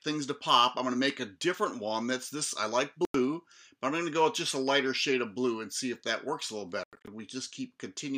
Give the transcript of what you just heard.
things to pop. I'm going to make a different one that's this. I like blue, but I'm going to go with just a lighter shade of blue and see if that works a little better because we just keep continuing